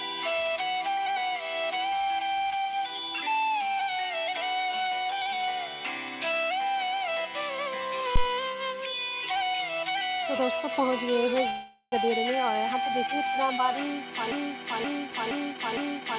तो पहुंच गए हैं गदेरे में और यहाँ पे देखिए इतना बारी पानी